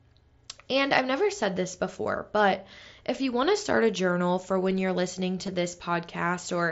And I've never said this before, but if you want to start a journal for when you're listening to this podcast or